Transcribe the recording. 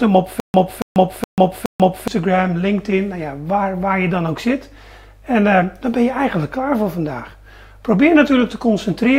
hem op Instagram, LinkedIn, nou ja, waar, waar je dan ook zit. En eh, dan ben je eigenlijk klaar voor vandaag. Probeer natuurlijk te concentreren